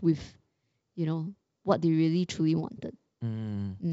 with, you know, what they really truly wanted. Mm. Mm.